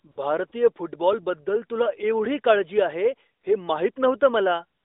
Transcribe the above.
भारतीय फुटबॉलबद्दल तुला एवढी काळजी आहे हे माहित नव्हतं मला.